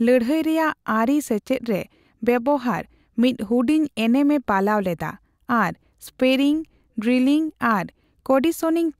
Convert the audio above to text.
ᱞᱟᱹᱲᱦᱟᱹᱭ ᱨᱮᱭᱟᱜ ᱟᱹᱨᱤ ᱥᱮᱪᱮᱫᱨᱮ ᱵᱮᱣᱦᱟᱨ ᱢᱤᱫ ᱦᱩᱰᱤᱧ ᱮᱱᱮᱢ ᱮ ᱯᱟᱞᱟᱣ ᱞᱮᱫᱟ ᱟᱨ ᱥᱯᱮᱨᱤᱝ, ᱰᱨᱤᱞᱤᱝ ᱟᱨ ᱠᱚᱰᱤᱥᱚᱱᱤᱝ